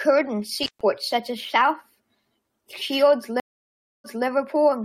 occurred in seaports such as South Shields, Liverpool and